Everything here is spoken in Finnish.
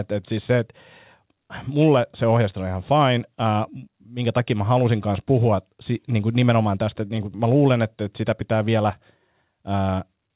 että, että siis se, että mulle se ohjeistus on ihan fine, äh, minkä takia mä halusin kanssa puhua si- niin kuin nimenomaan tästä, että niin kuin mä luulen, että, että sitä pitää vielä äh,